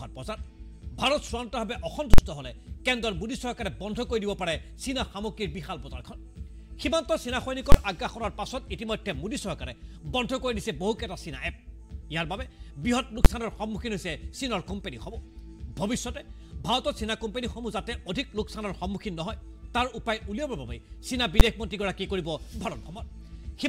বজাৰ ভাৰত চূড়ান্তভাৱে অসন্তুষ্ট হ'লে কেন্দ্ৰৰ মোদী চৰকাৰে বন্ধ কৰি দিব পাৰে চীনা সামগ্ৰীৰ বিশাল বজাৰখন সীমান্ত চীনা সৈনিকৰ আগ্ৰাসনৰ পাছত ইতিমধ্যে মোদী চৰকাৰে বন্ধ কৰি দিছে বহুকেইটা চীনা এপ ইয়াৰ বাবে বৃহৎ লোকচানৰ সন্মুখীন হৈছে চীনৰ কোম্পেনীসমূহ ভৱিষ্যতে ভাৰতৰ চীনা কোম্পানীসমূহ যাতে অধিক লোকচানৰ সন্মুখীন নহয় তাৰ উপায় উলিয়াবৰ বাবে চীনা বিদেশ মন্ত্ৰীগৰাকী কৰিব ভাৰত ভ্ৰমণ